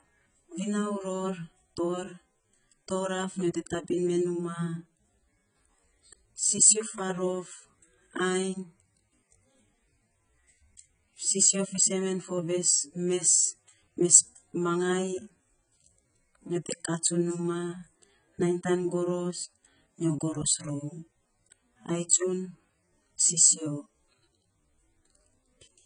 vinau ror tor, tou raf nyo te tabin me numa sisiuf farof ainy sisio fisen me fo mes magai, nyo te ka tsun numa, nainy tan goros nyo goros rou ai tsun sisio.